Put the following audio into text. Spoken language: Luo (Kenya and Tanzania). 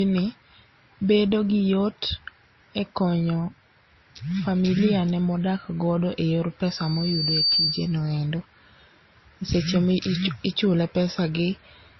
bedo gi yot e konyo familia ne modak godo eyor pesa moyudo e tijeno endo, seche ma ichule pesa gi